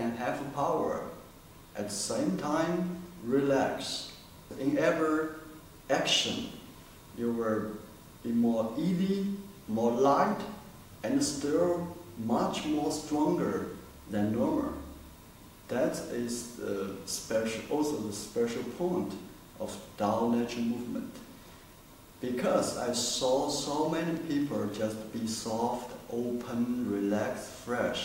have power at the same time, relax. In every action, you will be more easy, more light, and still much more stronger than normal. That is the special, also the special point of Tao nature movement. Because I saw so many people just be soft, open, relaxed, fresh.